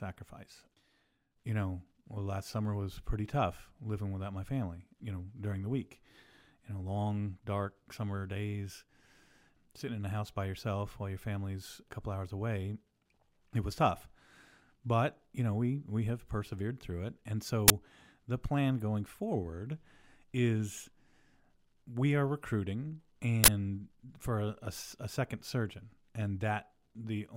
sacrifice. You know, well, last summer was pretty tough living without my family, you know, during the week you know, long, dark summer days, sitting in the house by yourself while your family's a couple hours away, it was tough. But, you know, we, we have persevered through it. And so the plan going forward is we are recruiting and for a, a, a second surgeon. And that the